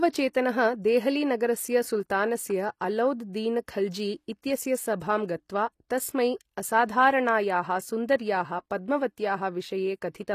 राघवचेतनः देहली नगरस्य सुल्तानस्य अलौद् दीन खल्जी इत्यस्य सभां गत्वा तस्मै असाधारणायाः सुन्दर्याः पद्मवत्याः विषये कथितवान्।